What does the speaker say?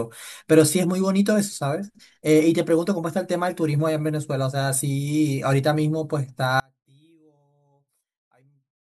pero sí es muy bonito eso, ¿sabes? Eh, y te pregunto, ¿cómo está el tema del turismo allá en Venezuela? O sea, si ahorita mismo pues está